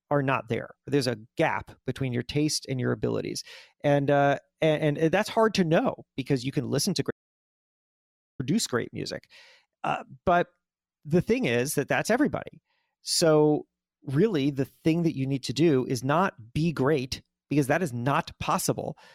are not there. There's a gap between your taste and your abilities, and uh, and, and, uh, that's hard to know because you can listen to great produce great music. Uh, but the thing is that that's everybody. So really, the thing that you need to do is not be great because that is not possible,